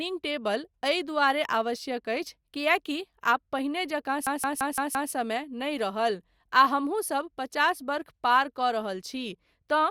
table एहि दुआरे आवश्यक अछि किएकी अब पहिने जकाँ समय नहि रहल आ हमहुँसब पचास वर्ष पार कऽ रहल छी तँ